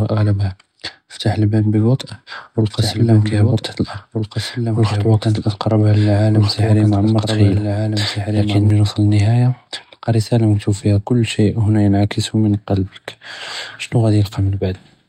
פתח אלבאב בּבּוטא, ולקא אלסלם כי יהבט תחת אלארד, כל חטוה כאנת כתקרבו לעאלם סח̣רי מעמר תכּיּלו, ולאכן מן וצּל א־נהאיה לקא רסאלַה مكتובה פיהא כל שי הונא ינעקּס מן קלבּכ. שנו ע'אדי ילקא מן בעד؟